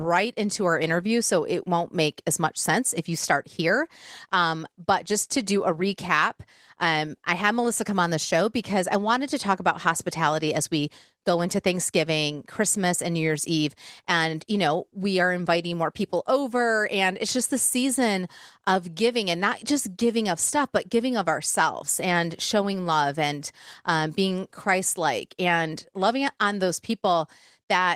right into our interview. So it won't make as much sense if you start here. Um, but just to do a recap, um, I had Melissa come on the show because I wanted to talk about hospitality as we go into Thanksgiving, Christmas, and New Year's Eve. And, you know, we are inviting more people over. And it's just the season of giving and not just giving of stuff, but giving of ourselves and showing love and um, being Christ like and loving on those people that